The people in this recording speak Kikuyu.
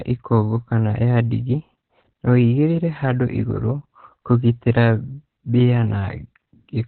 ikongo kana ya ndigi na ũigĩrĩre handũ igũrũ kũgitĩra mbĩa na gĩko